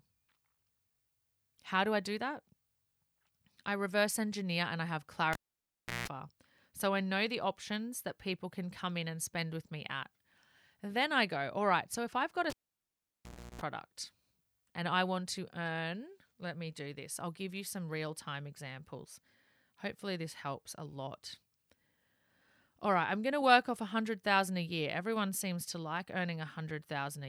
How do I do that? I reverse engineer and I have clarity offer. So I know the options that people can come in and spend with me at. Then I go, all right, so if I've got a product and I want to earn, let me do this. I'll give you some real time examples. Hopefully, this helps a lot. All right, I'm going to work off 100,000 a year. Everyone seems to like earning 100,000 a